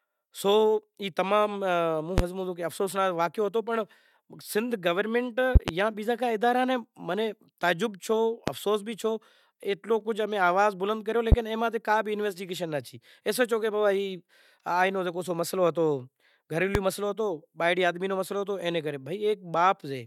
بنیاں را ریٹ تو دن میں سڑتا زائی رئیا، چا رے پناہ ہزار سے، چا رے سٹھ ہزار سے زمیندار تو ودھاوتا زائیسیں مطلب ہاری جیکو بھی رہیو ای